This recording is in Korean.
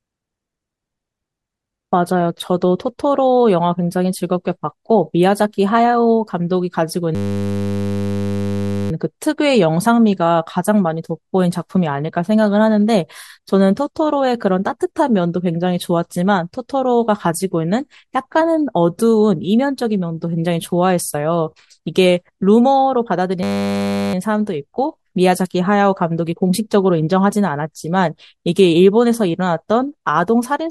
맞아요. 저도 토토로 영화 굉장히 즐겁게 봤고, 미야자키 하야오 감독이 가지고 있는 그 특유의 영상미가 가장 많이 돋보인 작품이 아닐까 생각을 하는데, 저는 토토로의 그런 따뜻한 면도 굉장히 좋았지만, 토토로가 가지고 있는 약간은 어두운 이면적인 면도 굉장히 좋아했어요. 이게 루머로 받아들인 사람도 있고, 미야자키 하야오 감독이 공식적으로 인정하지는 않았지만, 이게 일본에서 일어났던 아동 살인